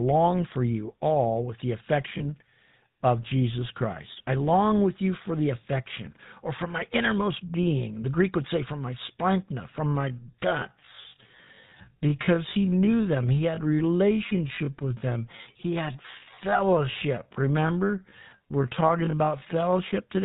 long for you all with the affection of Jesus Christ. I long with you for the affection, or from my innermost being. The Greek would say from my splankna, from my guts because he knew them. He had relationship with them. He had fellowship. Remember, we're talking about fellowship